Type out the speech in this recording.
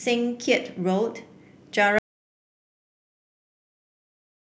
Seng Kiat Road Jalan